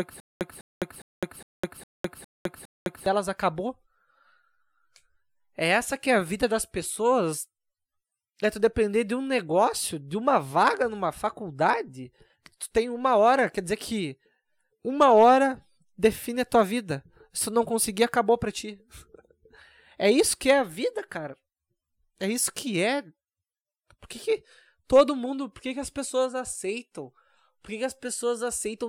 delas acabou. É essa que é a vida das pessoas. É tu depender de um negócio, de uma vaga numa faculdade. Tu tem uma hora, quer dizer que uma hora define a tua vida. Se tu não conseguir, acabou pra ti. É isso que é a vida, cara. É isso que é. Por que, que Todo mundo, por que, que as pessoas aceitam? Por que, que as pessoas aceitam